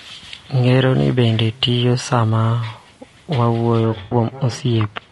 Ngero ni bende tiyo sama wawuoyo kuom osiep.